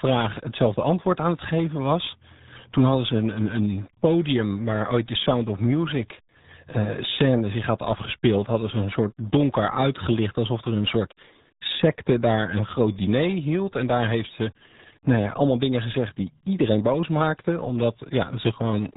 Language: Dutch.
vraag hetzelfde antwoord aan het geven was. Toen hadden ze een, een, een podium waar ooit de Sound of Music uh, scène zich had afgespeeld. Hadden ze een soort donker uitgelicht alsof er een soort secte daar een groot diner hield. En daar heeft ze nou ja, allemaal dingen gezegd die iedereen boos maakten. Omdat ja, ze gewoon